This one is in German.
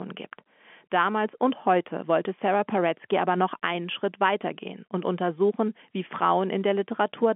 gibt. Damals und heute wollte Sarah Paretsky aber noch einen Schritt weitergehen und untersuchen, wie Frauen in der Literatur